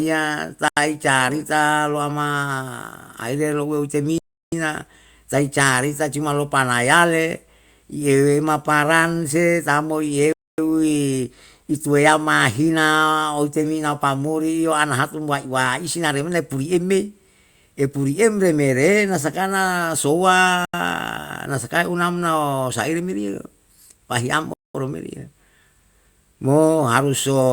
sumaiya, tai carita, loamaaire louwe utemina, tai carita cuma lopa na yale, ieuwema paranse, tam mo i eu i, iteweya mahina, oite mina pamurio anahatu wam waisi na remena puiyem me, epuriem remere na sakana souwa nasakae unam no saire meri yo, pahiam oro merio, mo haruso